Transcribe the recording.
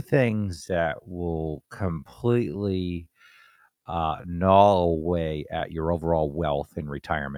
things that will completely uh, gnaw away at your overall wealth in retirement,